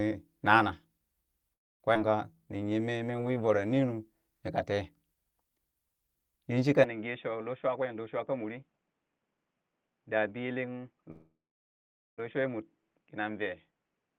nana kwee nuŋ ka min yemee min wii voro ninu mikatee yinshika nin gee shoo looshuwa kween looshuwa ka muri daa biyele ung looshuwa mod kinan vee,